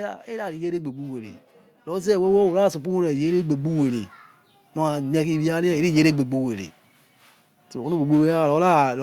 rar erari yere egbegbu we reh roze wewe or urasufo nur eyere egbegbuwereh nu ramie khi iviamemu roya